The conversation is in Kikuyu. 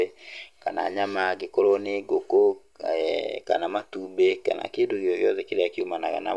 kana nyama angĩkorwo nĩ ngũkũ, kana matumbĩ, kana kĩndũ o gĩothe kĩrĩa kiumanaga